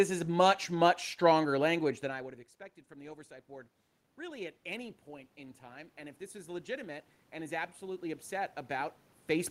this is much, much stronger language than I would have expected from the oversight board really at any point in time. And if this is legitimate and is absolutely upset about Facebook